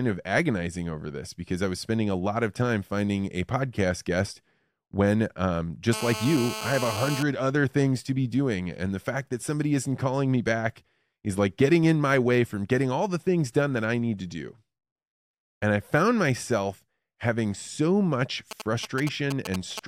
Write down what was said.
of agonizing over this because I was spending a lot of time finding a podcast guest when, um, just like you, I have a hundred other things to be doing. And the fact that somebody isn't calling me back is like getting in my way from getting all the things done that I need to do. And I found myself having so much frustration and